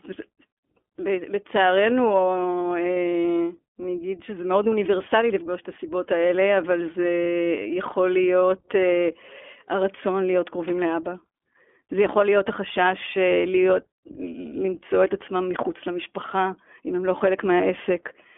לצערנו, או, אני אגיד שזה מאוד אוניברסלי לפגוש את הסיבות האלה, אבל זה יכול להיות אה, הרצון להיות קרובים לאבא. זה יכול להיות החשש אה, להיות, למצוא את עצמם מחוץ למשפחה, אם הם לא חלק מהעסק,